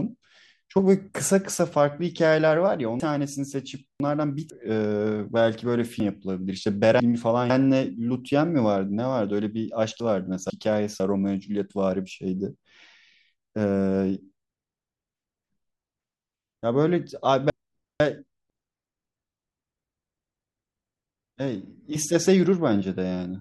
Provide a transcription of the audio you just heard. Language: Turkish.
Çok böyle kısa kısa farklı hikayeler var ya onlardan bir tanesini seçip e, belki böyle filmi falan yapılabilir. İşte Beren'le Lúthien mi vardı ne vardı öyle bir aşk hikayesi vardı mesela Romeo Juliet vari bir şeydi. E, ya böyle abi ben, e, istese yürür bence de yani.